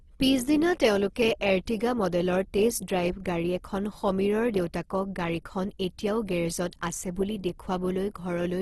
পিছদিনা তেওঁলোকে এৰ্টিগা মডেলৰ টেষ্ট ড্ৰাইভ গাড়ী এখন সমীৰৰ দেউতাকক গাড়ীখন এতিয়াও গেৰেজত আছে বুলি দেখুৱাবলৈ ঘৰলৈ